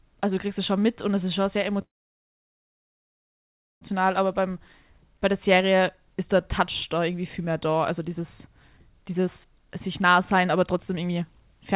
also du kriegst es schon mit und es ist schon sehr emotional, aber beim, bei der Serie ist der Touch da irgendwie viel mehr da. Also dieses, dieses sich nah sein, aber trotzdem irgendwie fern,